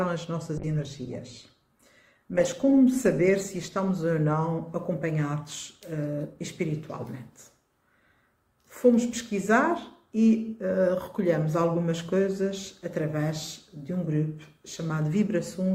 as nossas energias. Mas como saber se estamos ou não acompanhados uh, espiritualmente? Fomos pesquisar e uh, recolhemos algumas coisas através de um grupo chamado Vibrações